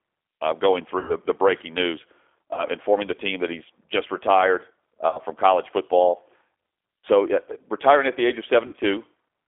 uh, going through the, the breaking news, uh, informing the team that he's just retired uh, from college football. So yeah, retiring at the age of 72,